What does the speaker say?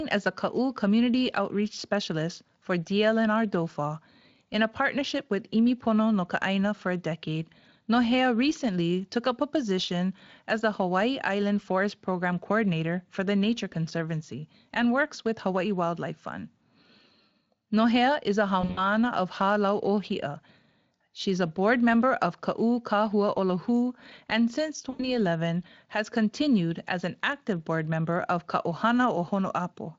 as a Ka'u community outreach specialist for DLNR DOFAW, in a partnership with Imipono no Ka'aina for a decade, Nohea recently took up a position as the Hawaii Island Forest Program Coordinator for the Nature Conservancy and works with Hawaii Wildlife Fund. Nohea is a Haumana of Halau Ohia, She's a board member of Ka'u Kahua Olohu and since 2011 has continued as an active board member of Ka'ohana Apo.